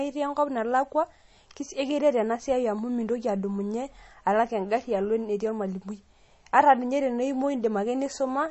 etii enkop nalakwa, ekiret enasiai amu mintoki adumunye, alak egarri alo enetii olmalimui. Ata ninye ta imoi idim ake nisuma,